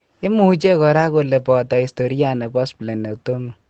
Imuche kora kole boto historia nebo splenectomy